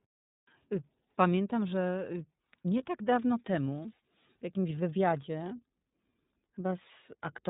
Y, pamiętam, że y, nie tak dawno temu w jakimś wywiadzie, chyba z